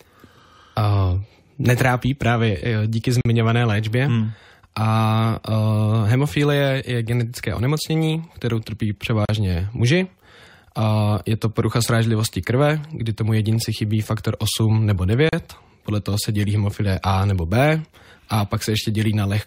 Uh, netrápí právě eh, díky zmiňované léčbě. Hmm. A uh, hemofilie je genetické onemocnění, kterou trpí převážně muži. Uh, je to porucha srážlivosti krve, kdy tomu jedinci chybí faktor 8 nebo 9. Podle toho se dělí hemofilie A nebo B. A pak se ještě dělí na lehkou,